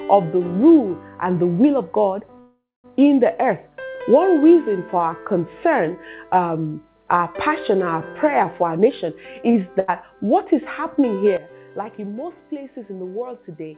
of the rule and the will of God in the earth. One reason for our concern, um, our passion, our prayer for our nation is that what is happening here, like in most places in the world today, is